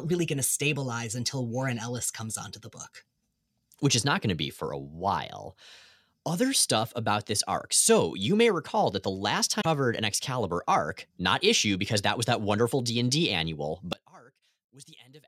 really going to stabilize until Warren Ellis comes onto the book, which is not going to be for a while. Other stuff about this arc. So, you may recall that the last time covered an Excalibur arc, not issue because that was that wonderful D&D annual, but arc was the end of